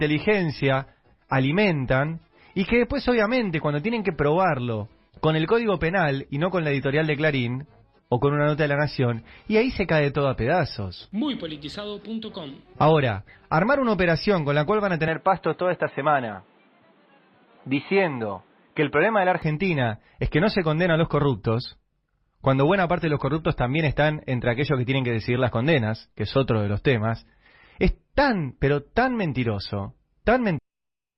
inteligencia alimentan y que después obviamente cuando tienen que probarlo con el Código Penal y no con la editorial de Clarín o con una nota de la Nación, y ahí se cae todo a pedazos. Ahora, armar una operación con la cual van a tener pastos toda esta semana, diciendo que el problema de la Argentina es que no se condena a los corruptos, cuando buena parte de los corruptos también están entre aquellos que tienen que decidir las condenas, que es otro de los temas, es tan, pero tan mentiroso, tan